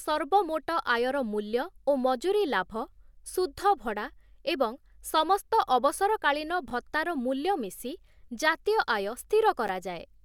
ସର୍ବମୋଟ ଆୟର ମୂଲ୍ୟ ଓ ମଜୁରୀ ଲାଭ, ସୁଧ ଭଡ଼ା ଏବଂ ସମସ୍ତ ଅବସର କାଳୀନ ଭତ୍ତାର ମୂଲ୍ୟ ମିଶି ଜାତୀୟ ଆୟ ସ୍ଥିର କରାଯାଏ ।